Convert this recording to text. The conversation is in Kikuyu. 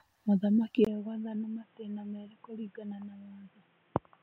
Mũthamaki egwathana matĩna merĩ kũringana na watho.